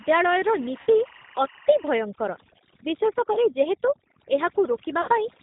ବିଦ୍ୟାଳୟର ନୀତି ଅତି ଭୟଙ୍କର, ବିଶେଷ କରି ଯେହେତୁ ଏହାକୁ ରୋକିବା ପାଇଁ